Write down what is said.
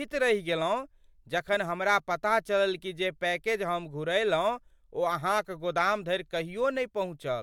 रहि गेलहुँ जखन हमरा पता चलल कि जे पैकेज हम घुरयलहुँ ओ अहाँक गोदाम धरि कहियो नहि पहुँचल!